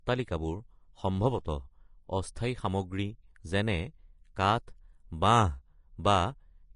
অট্টালিকাবোৰ সম্ভৱতঃ অস্থায়ী সামগ্ৰী, যেনে কাঠ, বাঁহ বা